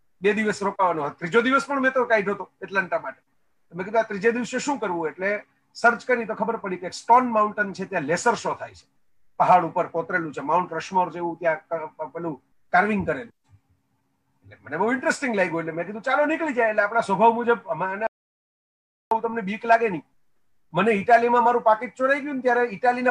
બે દિવસ રોકાવાનો હતો ત્રીજો દિવસ પણ મેં તો કાઢ્યો હતો એટલાન્ટા માટે મેં કીધું આ ત્રીજે દિવસે શું કરવું એટલે સર્ચ કરી તો ખબર પડી કે સ્ટોન માઉન્ટન છે ત્યાં લેસર શો થાય છે પહાડ ઉપર કોતરેલું છે માઉન્ટ રશમોર જેવું ત્યાં પેલું કાર્વિંગ કરેલું એટલે મને બહુ ઇન્ટરેસ્ટિંગ લાગ્યું એટલે મેં કીધું ચાલો નીકળી જાય એટલે આપણા સ્વભાવ મુજબ અને બહુ તમને બીક લાગે નહીં મને ઇટાલીમાં મારું પાકીટ ચોરાઈ ગયું ત્યારે ઇટાલીના